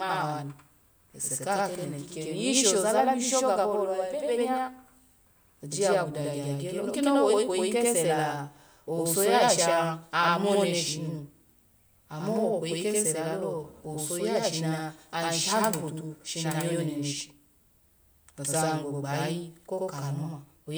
wani, ase kaha keno kikyeni ishi ozalabi shogaba olaha ebebenye oji ya guda gya inkono wo kweyi kesela owuso ya ha sha ah mo neshi nu, amo wo kweyi kese la lo wuso ya sha sha gbotu shina yo ne neshi ozani gbogbayayi ko ka noma